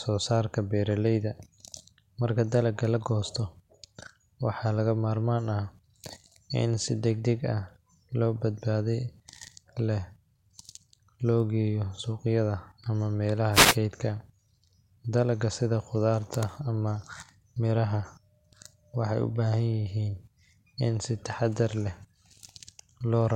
wax-soo-saarka beeraleyda. Marka dalagga la goosto, waxaa lagama maarmaan ah in si degdeg ah oo badbaado leh loo geeyo suuqyada ama meelaha kaydka. Dalagga sida khudradda iyo miraha waxay u baahan yihiin in si taxadar leh loo